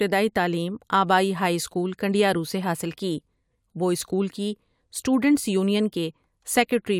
ابتدائی تعلیم آبائی ہائی اسکول کنڈیارو سے حاصل کی وہ اسکول کی اسٹوڈنٹس یونین کے سیکریٹری